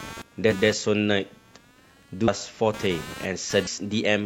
Desonide Tuss Forte and Sedilix D M